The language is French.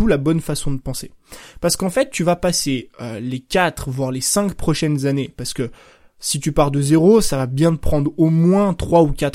la bonne façon de penser Parce qu'en fait tu vas passer euh, les 4 voire les 5 prochaines années parce que si tu pars de zéro, ça va bien te prendre au moins 3 ou 4